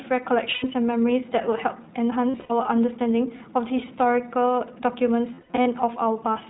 recollections and memories that would help enhance our understanding of the historical documents and of our past